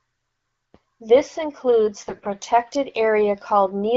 This includes the protected area called Nida